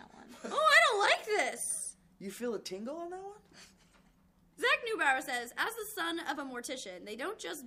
one. oh, I don't like this. You feel a tingle on that one? Zach Neubauer says, as the son of a mortician, they don't just